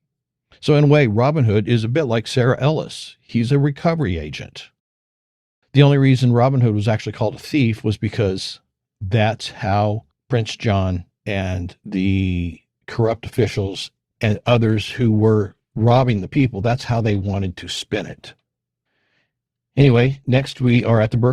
So, in a way, Robin Hood is a bit like Sarah Ellis. He's a recovery agent. The only reason Robin Hood was actually called a thief was because that's how Prince John and the corrupt officials and others who were robbing the people, that's how they wanted to spin it. Anyway, next we are at the Burke